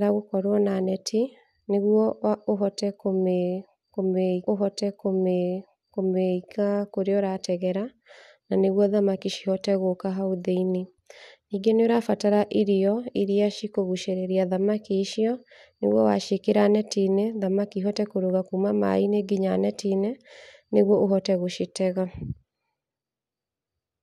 gũkorwo na neti nĩgwo ũhote kũmĩ kũmĩiga kũrĩa ũrategera, na nĩgwo thamaki cihote gũka hau thĩiniĩ , ningĩ nĩ ũrabatara irio iria cikũgucĩrĩria thamaki icio, ũgwo waciĩkĩra neti-inĩ thamaki ihote kũrũga kuma maaĩ-inĩ nginya neti-inĩ nĩgwo ũhote gũcitega.